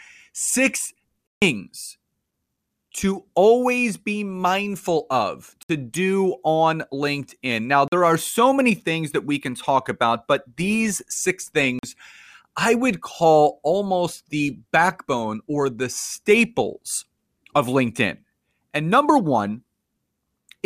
six things to always be mindful of to do on LinkedIn. Now, there are so many things that we can talk about, but these six things I would call almost the backbone or the staples of LinkedIn. And number one